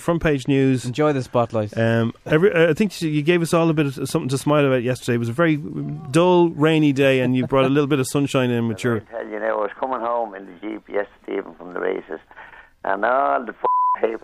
front page news. Enjoy the spotlight. Um, every, uh, I think you gave us all a bit of something to smile about yesterday. It was a very dull, rainy day, and you brought a little bit of sunshine in with your. I tell you now, I was coming home in the jeep yesterday evening from the races, and all the f- papers